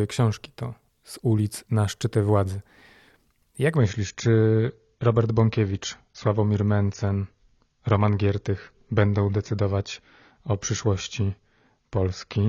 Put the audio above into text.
książki to Z ulic na szczyty władzy. Jak myślisz, czy Robert Bąkiewicz, Sławomir Mencen, Roman Giertych będą decydować o przyszłości Polski,